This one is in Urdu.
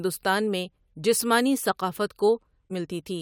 ہندوستان میں جسمانی ثقافت کو ملتی تھی۔